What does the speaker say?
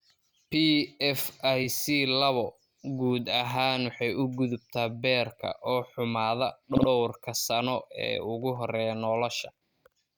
PFIC lawoo guud ahaan waxay u gudubtaa beerka oo xumaada dhowrka sano ee ugu horreeya nolosha.